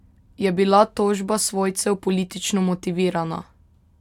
Je bila tožba svojcev politično motivirana?